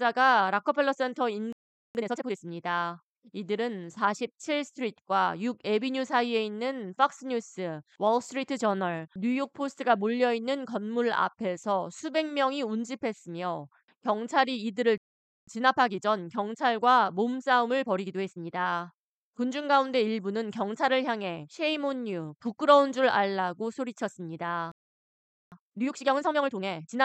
참가자가 라커펠러 센터 인근에서 체포됐습니다. 이들은 47스트리트과 6에비뉴 사이에 있는 팍스뉴스, 월스트리트 저널, 뉴욕포스트가 몰려있는 건물 앞에서 수백 명이 운집했으며 경찰이 이들을 진압하기 전 경찰과 몸싸움을 벌이기도 했습니다. 군중 가운데 일부는 경찰을 향해 쉐이몬유, 부끄러운 줄 알라고 소리쳤습니다. 뉴욕시경은 서명을 통해 지난